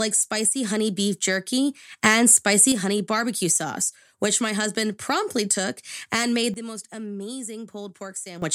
like spicy honey beef jerky and spicy honey barbecue sauce, which my husband promptly took and made the most amazing pulled pork sandwiches